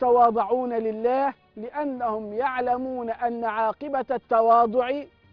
يتواضعون لله لأنهم يعلمون أن عاقبة التواضع